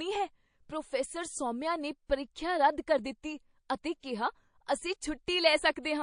ਹੈ? ਪ੍ਰੋਫੈਸਰ ਸੌਮਿਆ ਨੇ ਪ੍ਰੀਖਿਆ ਰੱਦ ਕਰ ਦਿੱਤੀ ਅਤੇ ਕਿਹਾ ਅਸੀਂ ਛੁੱਟੀ ਲੈ ਸਕਦੇ ਹਾਂ!